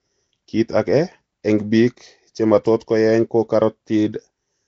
Kiit ake eng' biik chematot keyeny ko carotid